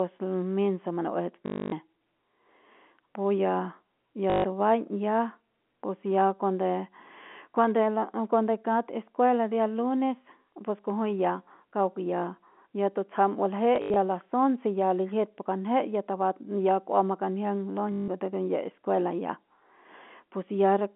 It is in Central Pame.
pus minsa munu'uets puya ya tubaiñ ya pus ya kuande kuande kuande kat escuela dia lunes pus kujui ya kauk ya ya tutsjam bal'je ya las ya liljit pu kanjet ya tabam ya kua makanjiang lonche kute kingyiep escuela ya pus ya rake